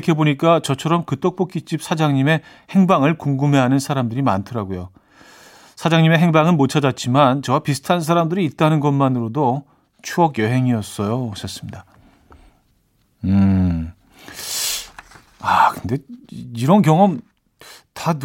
보니까 저처럼 그 떡볶이 집 사장님의 행방을 궁금해하는 사람들이 많더라고요. 사장님의 행방은 못 찾았지만 저와 비슷한 사람들이 있다는 것만으로도 추억 여행이었어요. 오셨습니다. 음. 아, 근데 이런 경험 다